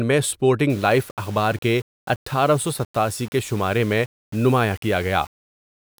میں sporting life اخبار کے اٹھارہ سو ستاسی کے شمارے میں نمایاں کیا گیا،